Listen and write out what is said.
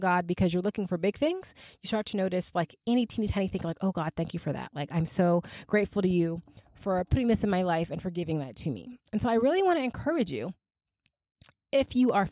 God because you're looking for big things. You start to notice like any teeny tiny thing, like, oh God, thank you for that. Like, I'm so grateful to you for putting this in my life and for giving that to me. And so I really want to encourage you if you are